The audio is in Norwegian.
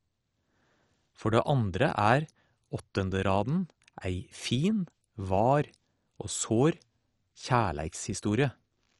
For det andre er Åttenderaden ei fin, var - og sår - kjærleikshistorie.